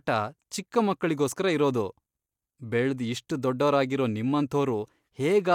ಆಟ ಚಿಕ್ಕ ಮಕ್ಳಿಗೋಸ್ಕರ ಇರೋದು. ಬೆಳ್ದ್ ಇಷ್ಟ್ ದೊಡ್ಡೋರಾಗಿರೋ ನಿಮ್ಮಂಥೋರು ಹೇಗಾದ್ರೂ